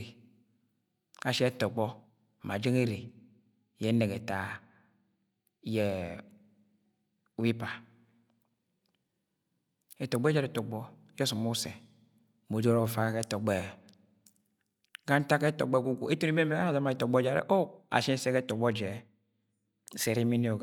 ashi ẹtọgbọ ma jẹng ere yẹ ẹnẹgẹ ẹta ye wi ipa ọtọgbọ ẹjara ẹtogbọ yẹ ọsǫm usse mu udoro ọrọk ufe ga ẹtǫgbọẹ ga ntak ẹtọgbọ ẹgwugwu eto ni bẹng–bẹng ba anọng ada ma ga ėtọgbọ jẹ are oh ashi nsẹ ga ẹtọgbọ je sẹ erimi ni––o